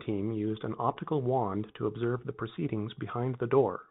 team used an optical wand to observe the proceedings behind the door.